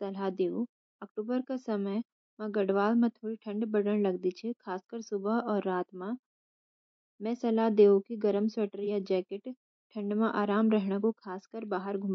सलाह देऊँ। अक्टूबर क समय म गढ़वाल म थोडी ठंड बड़ण लगंदी छ, खासकर सुबह और रात म। मैं सलाह देलू कि गरम स्वेटर या जैकेट: ठंड म आराम रहणा कू, खासकर बाहार